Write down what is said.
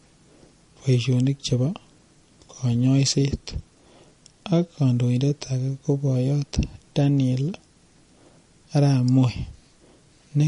boishonik chebo konyoiseet, ak kandoinbet age ko boyoot Daniel Arab moi